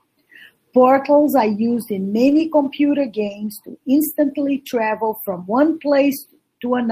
Portals are used in many computer games to instantly travel from one place to